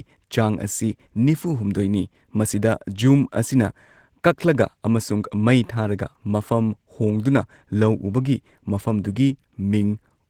ꯆꯥꯡ ꯑꯁꯤ ꯅꯤꯐꯨ ꯍꯨꯝꯗꯣꯏ ꯅꯤ ꯃꯁꯤꯗ ꯓꯨꯝ ꯑꯁꯤꯅ ꯀꯛꯂꯒ ꯑꯃꯁꯨꯡ ꯃꯩ ꯊꯥꯔꯒ ꯃꯐꯝ ꯍꯣꯡꯗꯨꯅ ꯂꯧ ꯎꯕꯒꯤ ꯃꯐꯝꯗꯨꯒꯤ ꯃꯤꯡ